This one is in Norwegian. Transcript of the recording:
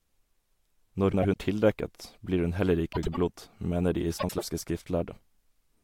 Når hun er tildekket, blir hun heller ikke beglodd , mener de islamske skriftlærde.